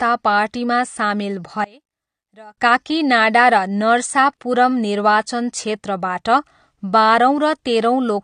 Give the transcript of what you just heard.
पार्टीमा सामेल भए र काकिनाडा र नरसापुरम निर्वाचन क्षेत्रबाट बाह्रौँ र तेह्रौँ